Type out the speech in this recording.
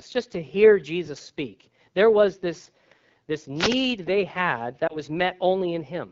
just to hear Jesus speak. There was this, this need they had that was met only in him.